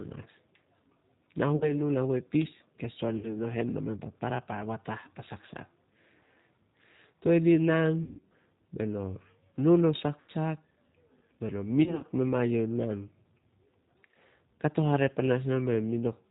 as. nahuenu, nahuepis ke son neno hen noma pa saksak. Toi nin nang, be no nu no saksak beno minok memae youh in nang. Kato hare panas mao e minok